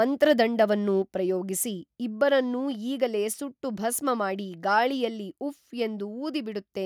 ಮಂತ್ರದಂಡವನ್ನು ಪ್ರಯೋಗಿಸಿ ಇಬ್ಬರನ್ನೂ ಈಗಲೇ ಸುಟ್ಟು ಭಸ್ಮಮಾಡಿ ಗಾಳಿಯಲ್ಲಿ ಉಫ್ ಎಂದು ಊದಿ ಬಿಡುತ್ತೇನೆ